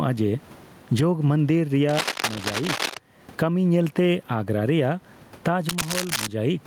ᱡᱮ ᱡᱚᱜᱚᱢᱚᱱᱫᱤᱨ ᱨᱮᱭᱟᱜ ᱢᱳᱡᱟᱭᱤᱠ ᱠᱟᱹᱢᱤ ᱧᱮᱞᱛᱮ ᱟᱜᱽᱜᱨᱟ ᱨᱮᱭᱟᱜ ᱛᱟᱡᱢᱚᱦᱚᱞ ᱢᱳᱡᱟᱭᱤᱠ